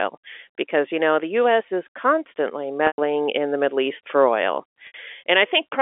Because, you know, the U.S. is constantly meddling in the Middle East for oil. And I think